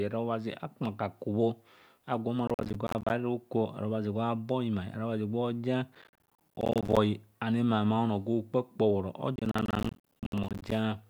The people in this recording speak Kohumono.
ero agwo obhazi hakama. Aka kubho. Agwo mmene obhazi awe ovaare ruke, araa obhazi gue obo bhimai, ara obhazi gwe ovoi anema mma onoo gwe okpakpa ọbhọrọ, oja ona nang moja